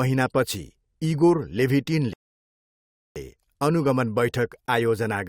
महिनापछि इगोर लेभिटिनले अनुगमन बैठक आयोजना